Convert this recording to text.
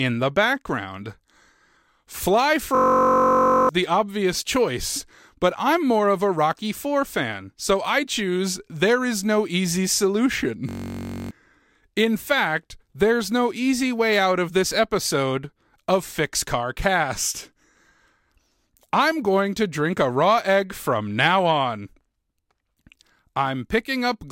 in the background. Fly From the obvious choice, but I'm more of a Rocky 4 fan, so I choose There Is No Easy Solution. In fact, there's no easy way out of this episode of Fix Car Cast. I'm going to drink a raw egg from now on. I'm picking up